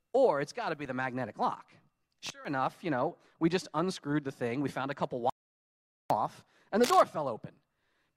or it's got to be the magnetic lock. Sure enough, you know, we just unscrewed the thing, we found a couple wire off, and the door fell open.